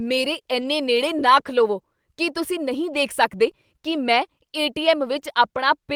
ਮੇਰੇ ਇੰਨੇ ਨੇੜੇ ਨਾ ਖਲੋਵੋ! ਕੀ ਤੁਸੀਂ ਨਹੀਂ ਦੇਖ ਸਕਦੇ ਕੀ ਮੈਂ ਏ. ਟੀ. ਐੱਮ. ਵਿੱਚ ਆਪਣਾ